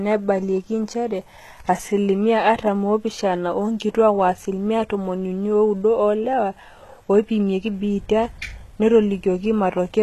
neibalieki njere asilimia artam oopishana oonkituaak o asilimia tomoniuni ooudo oolewa ooipimaki biitia netolikioki matokeyo